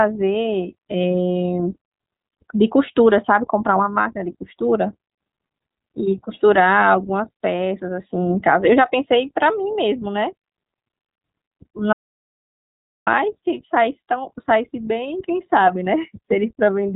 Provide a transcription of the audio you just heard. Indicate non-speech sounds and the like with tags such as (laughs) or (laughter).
fazer é, de costura, sabe? Comprar uma máquina de costura. e costurar algumas peças assim em casa. Eu já pensei para mim mesmo, né? Não mas se saísse tão, saísse bem, quem sabe, né? (laughs) Seria para vender